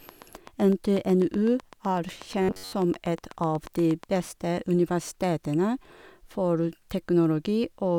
NTNU er kjent som et av de beste universitetene for teknologi-